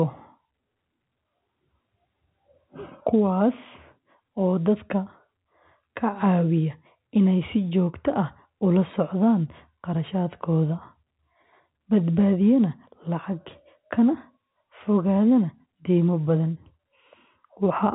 kuwaas oo dadka ka caawiya inay si joogto ah ula socdaan kharashaadkooda, badbaadiyaan lacag, kana fogaadaan deymo badan. Waxa